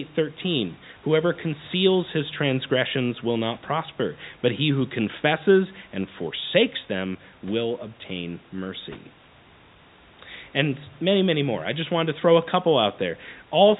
28:13, whoever conceals his transgressions will not prosper, but he who confesses and forsakes them will obtain mercy. And many, many more. I just wanted to throw a couple out there. All